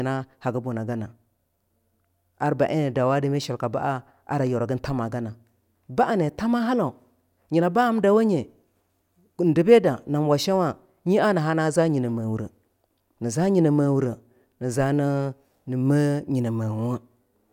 nyina hagi buna gana ar baen dawa dami shilka baa ara yuragin tamagana baa nii thama halu nyina baa ham dawo nye ana hano hana za nyina ,ewure ni ana hana za nyina me wure ni za nyina mewure nii zani me nyini ,ewuw